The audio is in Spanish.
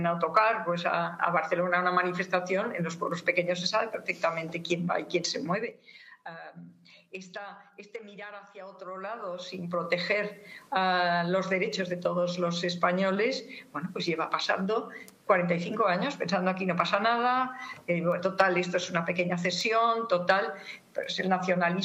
un autocar pues a, Barcelona a una manifestación, en los pueblos pequeños se sabe perfectamente quién va y quién se mueve. este mirar hacia otro lado sin proteger ah, los derechos de todos los españoles, bueno, pues lleva pasando 45 años pensando aquí no pasa nada, eh, total, esto es una pequeña cesión, total, pero el nacionalismo